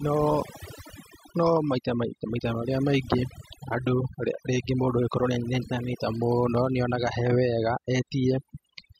no no maita marĩa maingĩ andũ rĩngĩ mũndũ nainjitante mũno nĩ onaga he wega etie